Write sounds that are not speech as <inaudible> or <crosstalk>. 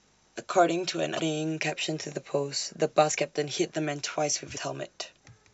according to an accompanying caption to the post the bus captain hit the man twice with helmet <noise>